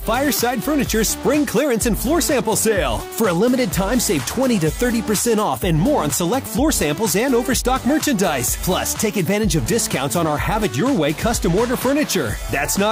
Fireside Furniture Spring Clearance and Floor Sample Sale. For a limited time, save 20 to 30% off and more on select floor samples and overstock merchandise. Plus, take advantage of discounts on our Have It Your Way custom order furniture. That's not